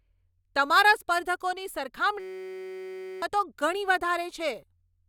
તમારા સ્પર્ધકોની સરખામણીમાં કિંમતો ઘણી વધારે છે.